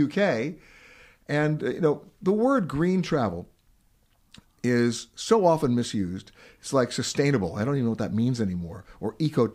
And uh, you know, the word green travel is so often misused. It's like sustainable. I don't even know what that means anymore, or